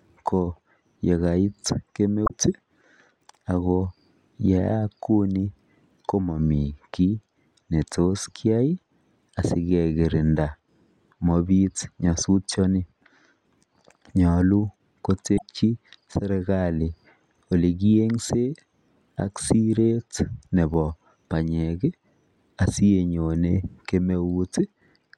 Koo yekait kemeuut